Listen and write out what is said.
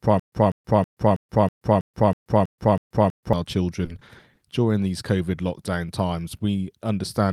our children during these COVID lockdown times, we understand